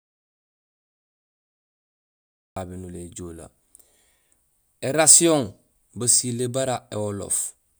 babé noli éjoole, érasihon; basilé bara éwoloof